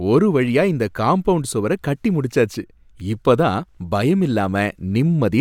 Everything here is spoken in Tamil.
ஒரு வழியா இந்த காம்பவுண்ட் சுவர கட்டி முடிச்சாச்சு, இப்ப தான் பயமில்லாம நிம்மதியா